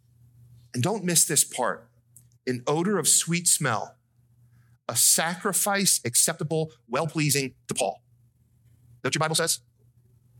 And don't miss this part an odor of sweet smell, a sacrifice acceptable, well pleasing to Paul. That what your Bible says?